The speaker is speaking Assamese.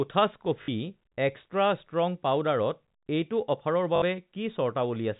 কোঠাছ কফি এক্সট্ৰা ষ্ট্ৰং পাউদাৰত এইটো অফাৰৰ বাবে কি চৰ্তাৱলী